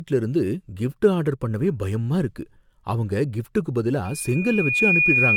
இருந்து gift order பண்ணவே பயமா இருக்கு, அவங்க கிஃப்ட்டுக்கு பதிலா செங்கல்ல வெச்சி அனுப்பிடுறாங்களாம்.